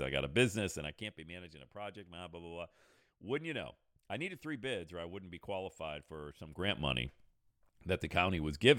I got a business, and I can't be managing a project. Blah blah blah. blah. Wouldn't you know? I needed three bids, or I wouldn't be qualified for some grant money that the county was giving